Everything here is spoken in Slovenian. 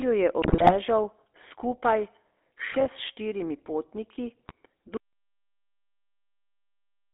je obležal skupaj še s štirimi potniki,